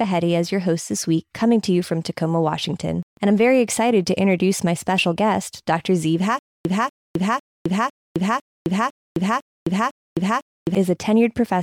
Behetti as your host this week, coming to you from Tacoma, Washington and I'm very excited to introduce my special guest, Dr. Ziv Haskal. is a tenured professor